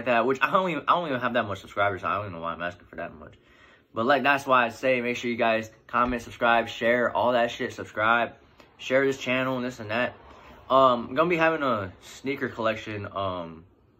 that, which I don't even, I don't even have that much subscribers. So I don't even know why I'm asking for that much. But like, that's why I say, make sure you guys comment, subscribe, share, all that shit. Subscribe, share this channel and this and that. Um, I'm gonna be having a sneaker collection, um,